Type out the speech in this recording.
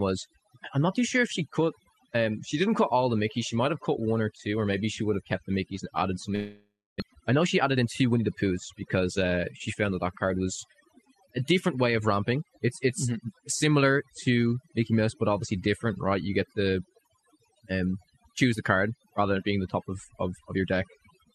was I'm not too sure if she cut. Um, she didn't cut all the Mickey. She might have cut one or two, or maybe she would have kept the Mickeys and added some I know she added in two Winnie the Poohs because uh, she found that that card was a different way of ramping. It's it's mm-hmm. similar to Mickey Mouse, but obviously different, right? You get to um choose the card rather than being the top of, of, of your deck.